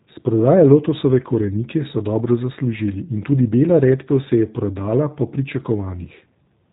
S prodajo lotosove korenike so dobro zaslužili in tudi bela redkev se je prodala po pričakovanjih.